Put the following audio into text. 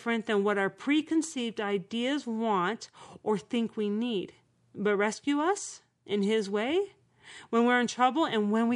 than what our preconceived ideas want or think we need. But rescue us in His way? when we're in trouble and when we